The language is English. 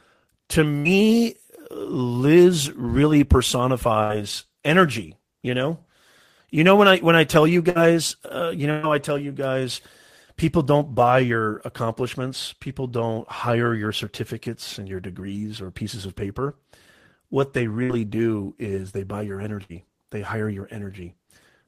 to me, Liz really personifies energy. You know, you know when I when I tell you guys, uh, you know how I tell you guys, people don't buy your accomplishments, people don't hire your certificates and your degrees or pieces of paper. What they really do is they buy your energy they hire your energy.